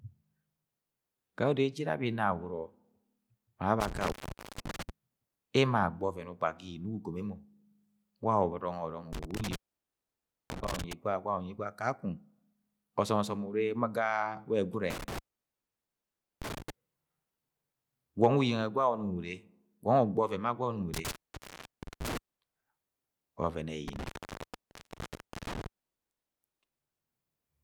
inabọrọ ma abẹ emo ara agba ọuen ugba ga inuk ugom emo gwa urọngọ ọrọng gwa, kakong ọsọm ọsọm urre ga we ẹgwtde, gwong wu uywnge gwa unumg urre, gwong wu ogba oven eyiyinẹ.